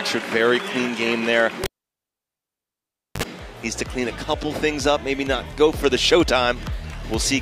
very clean game there. needs to clean a couple things up, maybe not go for the showtime. We'll see